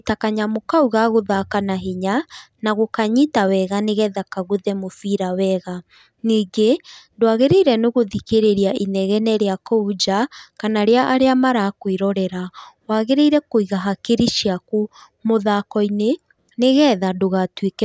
kanyamũ kau ga gũthaka na hinya na gũkanyita wega nĩgetha kagũthe mũbira wega. Ningĩ, dwagĩrĩirwo nĩ gũthikĩrĩria inegene rĩa kũu nja, kana rĩa arĩa marakwĩrorera, wagĩrĩirwo nĩ kũiga hakiri ciaku mũthako-inĩ, nĩgetha ndũgatuĩke